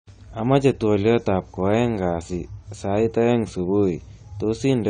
Amache twoliotab koaeng kasi sait aeng subui, tos